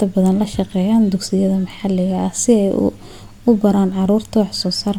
badan la shaqeeyaan dugsiyada maxalliga ah si ay u baraan carruurta wax soo saarka